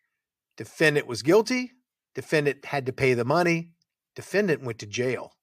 defendant was guilty, defendant had to pay the money, defendant went to jail.